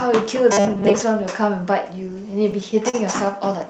how you kill them the next one will come and bite you and you'll be hitting yourself all the